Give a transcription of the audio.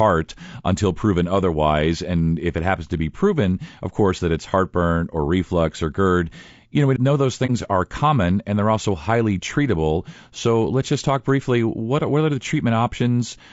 heart until proven otherwise. And if it happens to be proven, of course, that it's heartburn or reflux or GERD, you know, we know those things are common and they're also highly treatable. So let's just talk briefly what, what are the treatment options